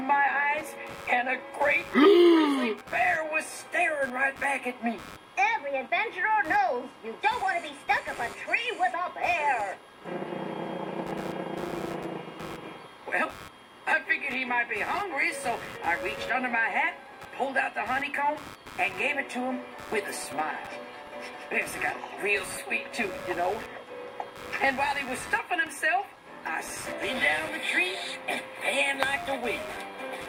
my eyes, and a great grizzly bear was staring right back at me. Every adventurer knows you don't want to be stuck up a tree with a bear. Well, I figured he might be hungry, so I reached under my hat, pulled out the honeycomb, and gave it to him with a smile. Bears have got a real sweet tooth, you know. And while he was stuffing himself, us. Leave down on the tree